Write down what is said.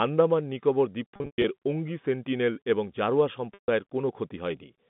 আন্দামান নিকোবর দ্বীপপুঞ্জের ওঙ্গি সেন্টিনেল এবং জারোয়া সম্প্রদায়ের কোনও ক্ষতি হয়নি